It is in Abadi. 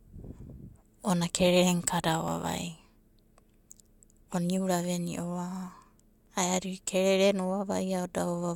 ona krerena ka da ovavaia. Ona iura veniova ae'adi kererena ovavaia da